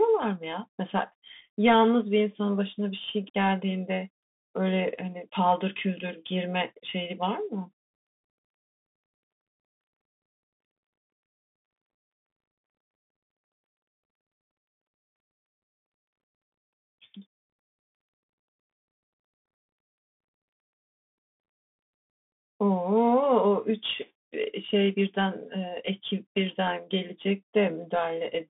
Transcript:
mı ya? Mesela yalnız bir insanın başına bir şey geldiğinde öyle hani paldır küldür girme şeyi var mı? Oo, o üç şey birden e, ekip birden gelecek de müdahale